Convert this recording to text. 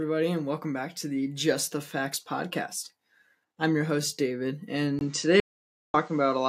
everybody, and welcome back to the Just the Facts podcast. I'm your host, David, and today talking about a